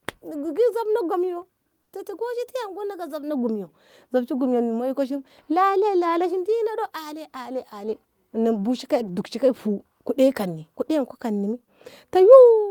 ga gi zammu gamuyo tate koshi tiya na gonno gazamno gumi zafshi gumo na waikoshi ale ale shi dinaɗo ale na bushi na dukshi kaifu kuɗankani ta yo